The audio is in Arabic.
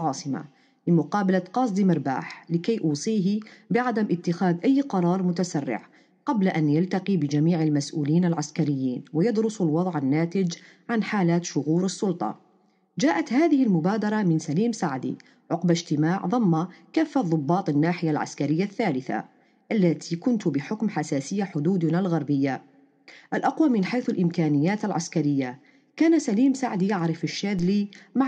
العاصمة لمقابلة قاصد مرباح لكي أوصيه بعدم اتخاذ أي قرار متسرع قبل أن يلتقي بجميع المسؤولين العسكريين ويدرس الوضع الناتج عن حالات شغور السلطة جاءت هذه المبادرة من سليم سعدي عقب اجتماع ضم كافة ضباط الناحية العسكرية الثالثة التي كنت بحكم حساسية حدودنا الغربية الأقوى من حيث الإمكانيات العسكرية كان سليم سعدي يعرف الشاذلي